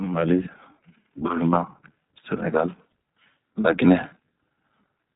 mali, burkina ,senegali, laginɛ